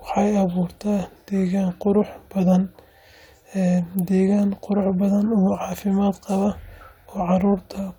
waxay abuuraan deegaan qurux badan oo caafimaad qaba oo carruurta